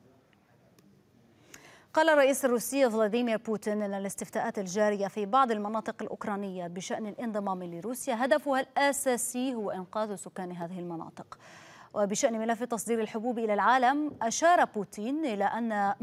قال الرئيس الروسي فلاديمير بوتين أن الاستفتاءات الجارية في بعض المناطق الأوكرانية بشأن الانضمام لروسيا هدفها الأساسي هو إنقاذ سكان هذه المناطق وبشأن ملف تصدير الحبوب إلى العالم أشار بوتين إلى أن